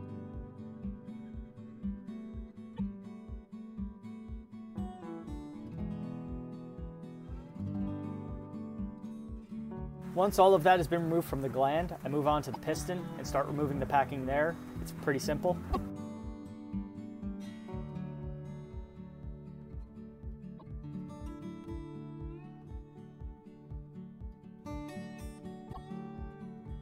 Once all of that has been removed from the gland, I move on to the piston and start removing the packing there. It's pretty simple.